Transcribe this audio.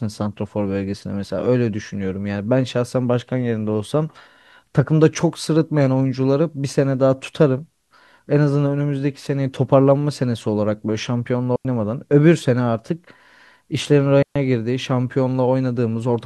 santrafor bölgesine mesela öyle düşünüyorum yani ben şahsen başkan yerinde olsam takımda çok sırıtmayan oyuncuları bir sene daha tutarım. En azından önümüzdeki seneyi toparlanma senesi olarak böyle şampiyonla oynamadan öbür sene artık işlerin rayına girdiği şampiyonla oynadığımız ortak